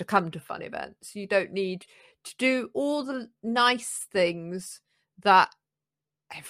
come to fun events you don't need to do all the nice things that